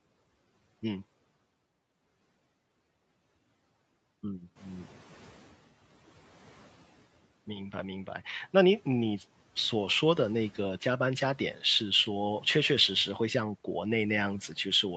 嗯嗯嗯。明白明白。那你你所说的那个加班加点，是说确确实实会像国内那样子，就是我